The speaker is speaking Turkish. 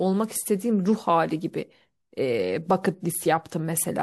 olmak istediğim ruh hali gibi e, bucket list yaptım mesela.